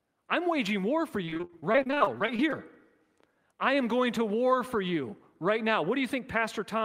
I'm waging war for you right now, right here. I am going to war for you right now. What do you think Pastor